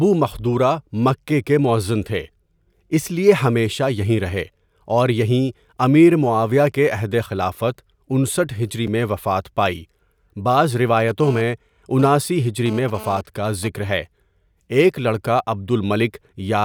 Mahdhura Mecca کے موذن تھے اس لیے ہمیشہ یہیں رہے اور یہیں امیر معاویہ کے عہدِ خلافت انسٹھ ہجری میں وفات پائی بعض روایتوں میں اناسی ہجری میں وفات کا ذکر ہے، ایک لڑکا عبد الملک